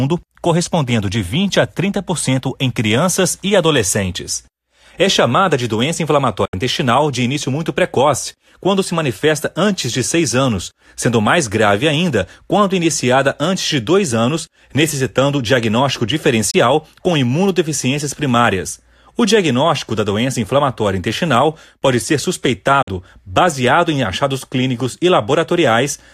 mundo, correspondendo de 20 a 30% em crianças e adolescentes. É chamada de doença inflamatória intestinal de início muito precoce, quando se manifesta antes de 6 anos, sendo mais grave ainda quando iniciada antes de 2 anos, necessitando diagnóstico diferencial com imunodeficiências primárias. O diagnóstico da doença inflamatória intestinal pode ser suspeitado baseado em achados clínicos e laboratoriais,